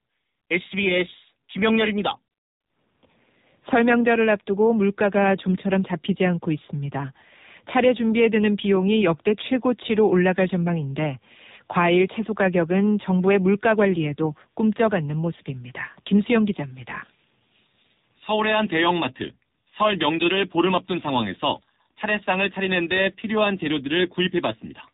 SBS 김영렬입니다. 설명절을 앞두고 물가가 좀처럼 잡히지 않고 있습니다. 차례 준비에 드는 비용이 역대 최고치로 올라갈 전망인데 과일 채소 가격은 정부의 물가 관리에도 꿈쩍 않는 모습입니다. 김수영 기자입니다. 서울의 한 대형마트 설 명절을 보름 앞둔 상황에서 차례상을 차리는데 필요한 재료들을 구입해봤습니다.